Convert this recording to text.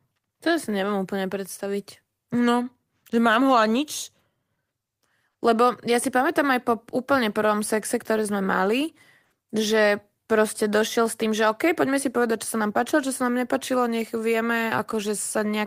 To si neviem úplne predstaviť. No, že mám ho a nič. Lebo ja si pamätám aj po úplne prvom sexe, ktorý sme mali, že proste došiel s tým, že OK, poďme si povedať, čo sa nám páčilo, čo sa nám nepačilo, nech vieme akože sa nejakým